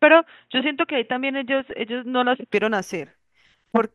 pero yo siento que ahí también ellos, ellos no la supieron hacer.